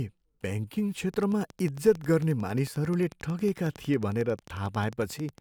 banking क्षेत्रमा इज्जत गर्ने मानिसहरूले ठगेका थिए भनेर थाह पाएपछि